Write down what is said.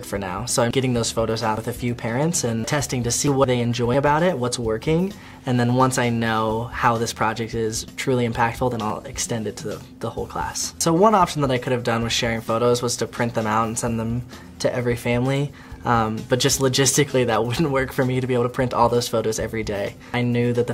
for now, so I'm getting those photos out with a few parents and testing to see what they enjoy about it, what's working, and then once I know how this project is truly impactful, then I'll extend it to the, the whole class. So one option that I could have done with sharing photos was to print them out and send them to every family. Um, but just logistically, that wouldn't work for me to be able to print all those photos every day. I knew that the